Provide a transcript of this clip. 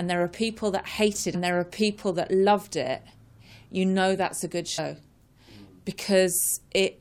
and there are people that hated and there are people that loved it. You know that's a good show because it